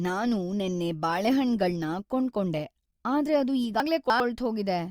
ನಾನು ನೆನ್ನೆ ಬಾಳೆಹಣ್ಣ್‌ಗಳ್ನ ಕೊಂಡ್ಕೊಂಡೆ, ಆದ್ರೆ ಅದು ಈಗಾಗ್ಲೇ ಕೊಳ್ತ್‌ಹೋಗಿದೆ.